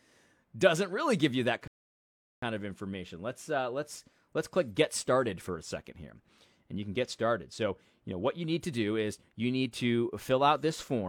doesn't really give you that kind of information. Let's uh, let's let's click get started for a second here and you can get started. So, you know, what you need to do is you need to fill out this form.